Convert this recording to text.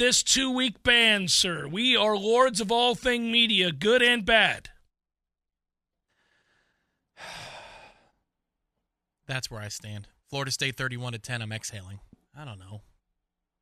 this two week ban, sir? We are lords of all thing media, good and bad. That's where I stand. Florida State 31 to 10. I'm exhaling. I don't know.